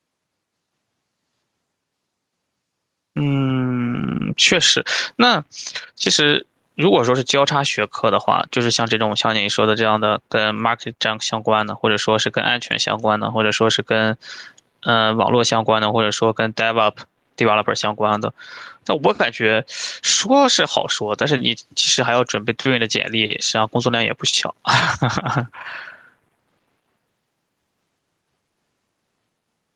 嗯，确实。那其实如果说是交叉学科的话，就是像这种像你说的这样的跟 market 这样相关的，或者说是跟安全相关的，或者说是跟呃网络相关的，或者说跟 develop developer 相关的，但我感觉说是好说，但是你其实还要准备对应的简历，实际上工作量也不小。